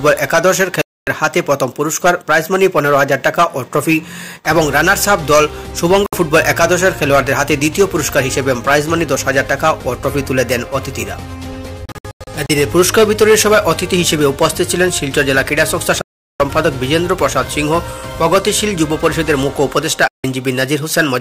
football একাদশের খেলোয়াড়দের হাতে প্রথম পুরস্কার প্রাইজ মানি পনেরো হাজার টাকা ও ট্রফি এবং রানার্স আপ দল শুভঙ্গ ফুটবল একাদশের খেলোয়াড়দের হাতে দ্বিতীয় পুরস্কার হিসেবে প্রাইজ মানি দশ হাজার টাকা ও ট্রফি তুলে দেন অতিথিরা এদিনের পুরস্কার বিতরণের সভায় অতিথি হিসেবে উপস্থিত ছিলেন শিলচর জেলা ক্রীড়া সংস্থা সম্পাদক বিজেন্দ্র প্রসাদ সিংহ প্রগতিশীল যুব পরিষদের মুখ্য উপদেষ্টা আইনজীবী নাজির হোসেন